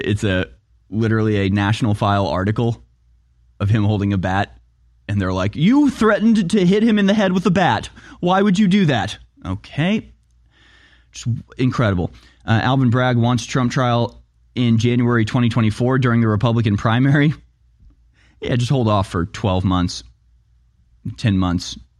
it's a literally a national file article of him holding a bat, and they're like, You threatened to hit him in the head with a bat. Why would you do that? Okay. Just incredible. Uh, Alvin Bragg wants Trump trial in January 2024 during the Republican primary. Yeah, just hold off for 12 months, 10 months